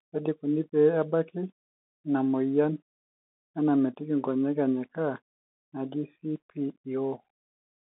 kaji ikoni pee ebaki ina moyian e namitiki nkonyek enyikaa naji CPEO?